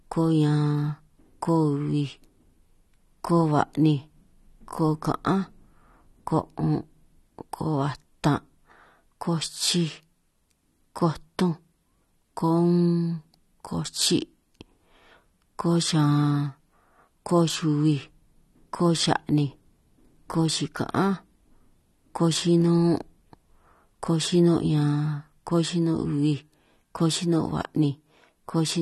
ko ñan, ko bij, ko ba'ninj ko ka'anj, ko 'un', ko huatan', ko chij, ko tunj, ko un, ko chi' ko xan, ko xuhuij, ko xa'ninj, ko xika'ánj, ko xinun', ko xinun' ñan, ko xinun' bij, ko xinun' ba'ninj, ko